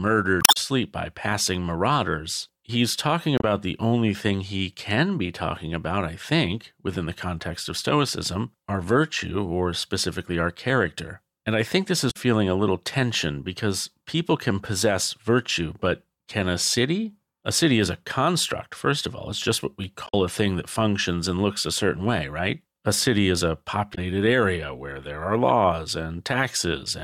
murdered sleep by passing marauders he's talking about the only thing he can be talking about, I think, within the context of Stoicism, our virtue, or specifically our character. And I think this is feeling a little tension because people can possess virtue, but can a city? A city is a construct, first of all. It's just what we call a thing that functions and looks a certain way, right? A city is a populated area where there are laws and taxes